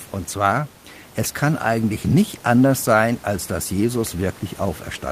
und zwar, es kann eigentlich nicht anders sein, als dass Jesus wirklich auferstanden